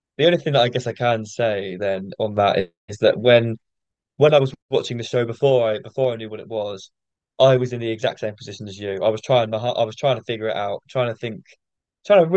the only thing that I guess I can say then on that is that when when I was watching the show before I before I knew what it was, I was in the exact same position as you. I was trying my har- I was trying to figure it out, trying to think, trying to